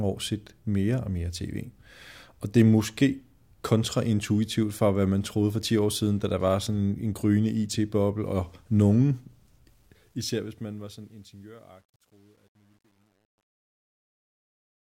år set mere og mere tv. Og det er måske kontraintuitivt fra, hvad man troede for 10 år siden, da der var sådan en gryende IT-boble, og nogen, især hvis man var sådan ingeniøragtig, troede, at nu ville det ene overtage det andet. Flow TV ville dø.